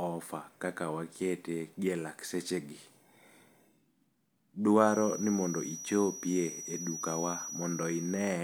ofa kaka wakete gi e lak sechegi. Dwaro ni mondo ichopie e dukawa mondo ineye